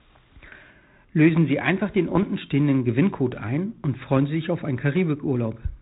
Lösen Sie einfach den unten stehenden Gewinncode ein und freuen Sie sich auf einen Karibikurlaub.